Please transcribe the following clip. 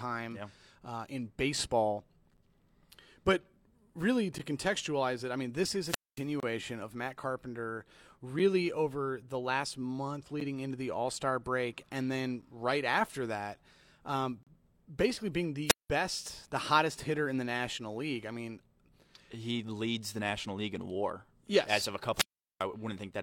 time yeah. uh, in baseball. But really, to contextualize it, I mean, this is continuation of Matt Carpenter really over the last month leading into the All Star break and then right after that. Um, basically being the best, the hottest hitter in the National League. I mean, he leads the National League in WAR. Yes. As of a couple wouldn't think that